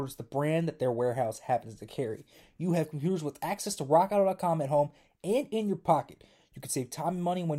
orders the brand that their warehouse happens to carry. You have computers with access to rockauto.com at home and in your pocket. You can save time and money when